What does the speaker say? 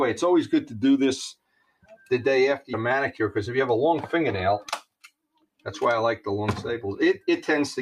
way, it's always good to do this the day after you a manicure because if you have a long fingernail, that's why I like the long staples, it, it tends to